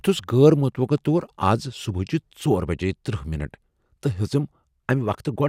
ووٚتھس غٲر متوقع طور از صبحٲچہ ژۄر بجے تٔرہ منٹ تہٕ ہیٚژٕم اَمہ وقتہٕ